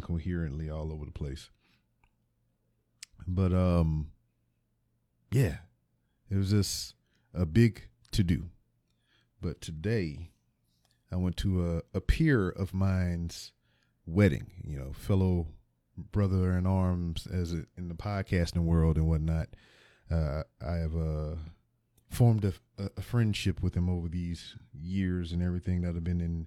incoherently all over the place. But um, yeah, it was just a big to do. But today, I went to a, uh, a peer of mine's wedding. You know, fellow brother in arms as a, in the podcasting world and whatnot. Uh, I have uh, formed a, a, friendship with him over these years and everything that have been in